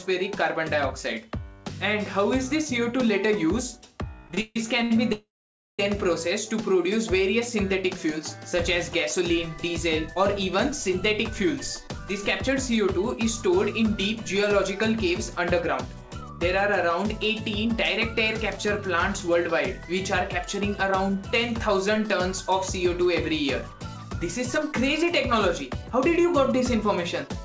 atmospheric carbon dioxide. And how is this CO2 later used? This can be then processed to produce various synthetic fuels such as gasoline, diesel or even synthetic fuels. This captured CO2 is stored in deep geological caves underground. There are around 18 direct air capture plants worldwide, which are capturing around 10,000 tons of CO2 every year. This is some crazy technology. How did you got this information?